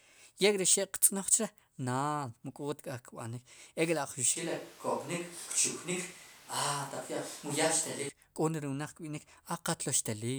ek'ri he'qrz'noj chee naad mi k'tk'a kb'nik ek'li ajowxeel ri kopnik kchuknik a mu yaa xtelik k'onere wnaq kb'inik qatlo xtelik